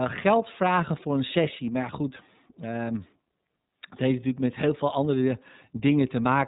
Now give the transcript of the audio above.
geld vragen voor een sessie. Maar goed, um, het heeft natuurlijk met heel veel andere dingen te maken,